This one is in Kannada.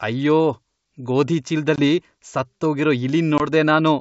ಅಯ್ಯೋ! ಗೋಧಿ ಚೀಲ್ದಲ್ಲಿ ಸತ್ತೋಗಿರೋ ಇಲಿನ್ ನೋಡ್ದೆ ನಾನು.